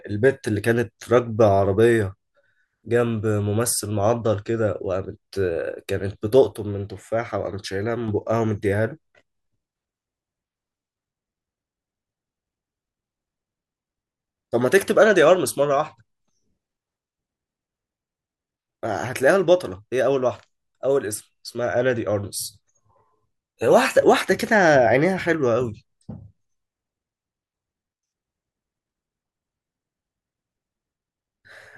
البت اللي كانت راكبة عربية جنب ممثل معضل كده وقامت كانت بتقطم من تفاحة وقامت شايلها من بقها ومديها له طب ما تكتب أنا دي أرمس مرة واحدة هتلاقيها البطلة هي أول واحدة أول اسم اسمها أنا دي أرمس واحدة واحدة كده عينيها حلوة أوي